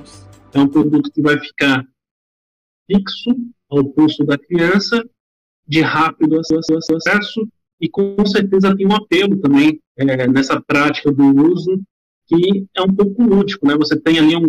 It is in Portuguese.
mãos. É então, um produto que vai ficar fixo ao pulso da criança, de rápido acesso e com certeza tem um apelo também é, nessa prática do uso que é um pouco lúdico, né? Você tem ali um,